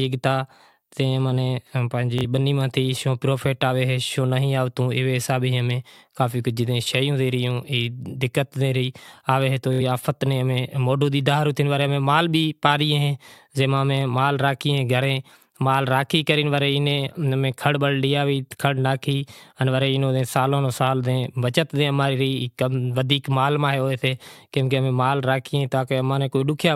بنی ماں تھے شوں پرافٹ آوے شوں نیں آوتو تو ایوے حساب سیں کافی کجھ شیوں تھے ریوں کہ دقت تھے رہی امیں مال بھی پاری ایں جے ماں امیں مال راکھے گھرے کرے وری امیں کھڑ بڑ لے آوے کھڑ ناکھی ان ورے سالوں سال بچت سے اماری ودھیک مال ماں ئی ہوئیسے تا کہ اماں نی ڈوکھیئے